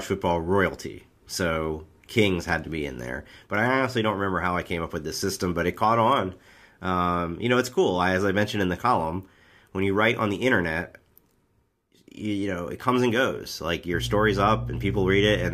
football royalty, so Kings had to be in there. But I honestly don't remember how I came up with this system, but it caught on. Um, you know, it's cool. I, as I mentioned in the column, when you write on the internet, you, you, know, it comes and goes. Like your story's up and people read it and